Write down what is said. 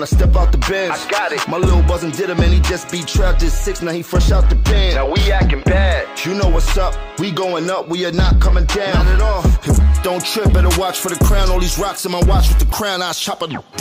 I step out the bench. I got it. My little buzzin' did him, and he just be trapped at six. Now he fresh out the pen. Now we acting bad. You know What's up? We going up, we are not coming down. Not at all. Don't trip, better watch for the crown. All these rocks in my watch with the crown, I chop it